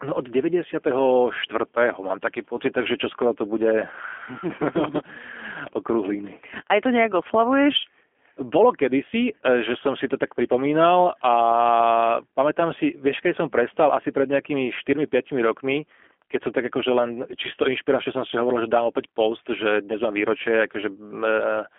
No od 94. mám taký pocit, takže čo skoro to bude okrúhliny. Aj to nejak oslavuješ? Bolo kedysi, e, že som si to tak pripomínal a pamätám si, vieš, keď som prestal asi pred nejakými 4-5 rokmi, keď som tak akože len čisto inšpiračne som si hovoril, že dám opäť post, že dnes mám výročie akože e,